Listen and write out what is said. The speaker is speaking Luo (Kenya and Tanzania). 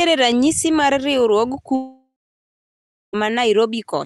ranyisi mar riwruog kungo ma Nairobi